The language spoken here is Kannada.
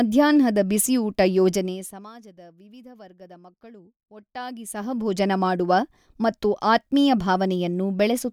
ಮಧ್ಯಾಹ್ನದ ಬಿಸಿಊಟ ಯೋಜನೆ ಸಮಾಜದ ವಿವಿಧ ವರ್ಗದ ಮಕ್ಕಳು ಒಟ್ಟಾಗಿ ಸಹ ಭೋಜನ ಮಾಡುವ ಮತ್ತು ಆತ್ಮೀಯ ಭಾವನೆಯನ್ನು ಬೆಳೆಸುತ್ತದೆ.